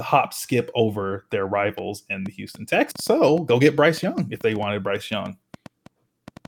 hop skip over their rivals and the Houston Texans, so go get Bryce Young if they wanted Bryce Young